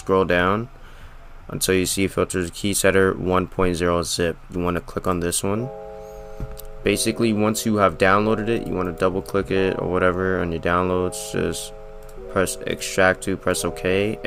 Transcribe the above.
scroll down until you see FilterKeys Setter 1.0 zip. You want to click on this one. Basically, once you have downloaded it, you want to double click it or whatever on your downloads. Just press extract to press ok